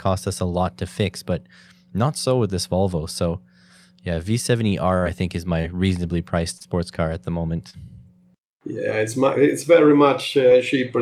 cost us a lot to fix, but not so with this Volvo. So yeah, V70R I think is my reasonably priced sports car at the moment yeah, it's mu- it's very much uh, cheaper